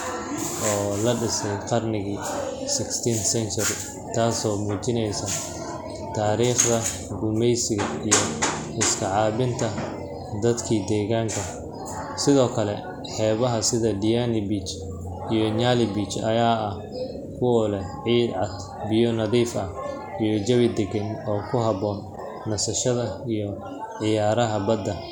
oo la dhisay qarnigii sixteenth century, taasoo muujinaysa taariikhda gumaysiga iyo iska caabinta dadkii deegaanka. Sidoo kale, xeebaha sida Diani Beach iyo Nyali Beach ayaa ah kuwo leh ciid cad, biyo nadiif ah, iyo jawi deggan oo ku habboon nasashada iyo ciyaaraha badda